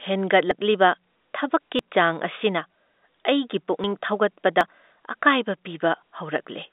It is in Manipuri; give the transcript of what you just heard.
ꯍꯦꯟꯒꯠꯂꯛꯂꯤꯕ ꯊꯕꯛꯀꯤ ꯆꯥꯡ ꯑꯁꯤꯅ ꯑꯩꯒꯤ ꯄꯨꯛꯅꯤꯡ ꯊꯧꯒꯠꯄꯗ ꯑꯀꯥꯏꯕ ꯄꯤꯕ ꯍꯧꯔꯛꯂꯦ꯫